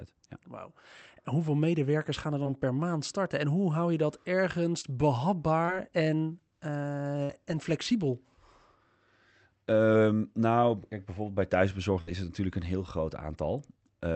uit. Ja. Wauw hoeveel medewerkers gaan er dan per maand starten? En hoe hou je dat ergens behapbaar en, eh, en flexibel? Ehm, nou, kijk, bijvoorbeeld bij thuisbezorgd is het natuurlijk een heel groot aantal.